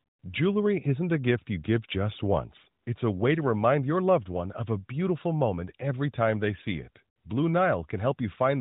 Jewelry isn't a gift you give just once. It's a way to remind your loved one of a beautiful moment every time they see it. Blue Nile can help you find